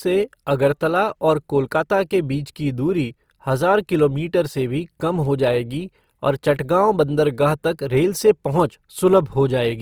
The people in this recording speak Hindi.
इससे अगरतला और कोलकाता के बीच की दूरी हजार किलोमीटर से भी कम हो जाएगी और चटगाँव बंदरगाह तक रेल से पहुँच सुलभ हो जाएगी।